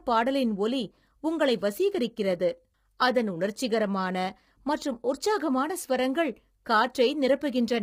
பாடலின் ஒலி உங்களை வசீகரிக்கிறது, அதன் உணர்ச்சிகரமான மற்றும் உற்சாகமான ஸ்வரங்கள் காற்றை நிரப்புகின்றன.